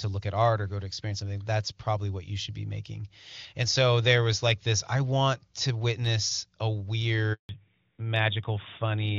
to look at art or go to experience something? That's probably what you should be making. And so there was like this: I want to witness a weird magical, funny,